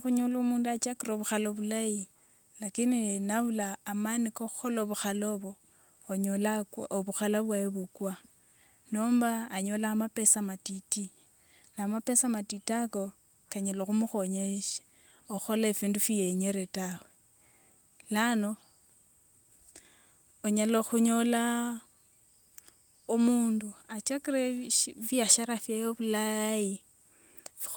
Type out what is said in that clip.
khunyola omundu achakire obukhala bulayi lakini nabula amani kokhukhola bukhala obo onyola aku obukhula bwaye bukwa, nomba anyolaa mapesa matiti na matiti ako kanyala khumukhonya shi ekhukhola findu fye yenyere tawe. Lano onyala khunyolaa omundu achakire shi fiashara fyaye obulayi,